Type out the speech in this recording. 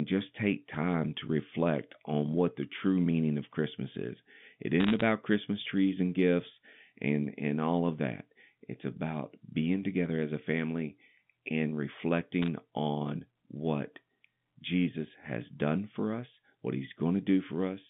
just take time to reflect on what the true meaning of Christmas is. It isn't about Christmas trees and gifts and, and all of that. It's about being together as a family and reflecting on what Jesus has done for us, what he's going to do for us,